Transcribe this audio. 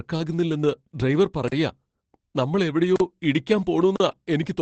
വർക്കാകുന്നില്ലെന്ന് driver പറയാ. നമ്മൾ എവിടെയോ ഇടിക്കാൻ പോണുന്നാ എനിക്ക്